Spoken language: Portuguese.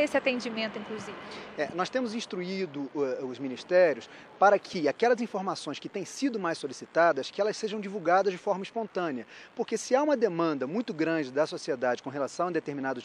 esse atendimento, inclusive? É, nós temos instruído uh, os ministérios para que aquelas informações que têm sido mais solicitadas, que elas sejam divulgadas de forma espontânea. Porque se há uma demanda muito grande da sociedade com relação a um determinado